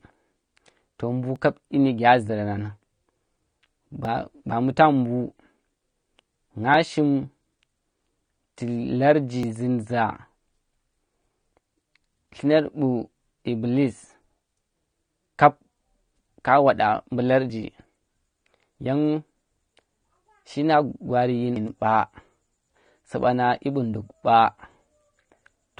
ton bu kap di ya ziryana ɓa butan mbu shim tu larji zunza llunar mbu lbilis kap ka wada mbu larji yan shinga gwari yin ba su bana dyi bu nduk ba to